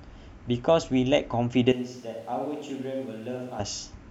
because we lack confidence that our children will love us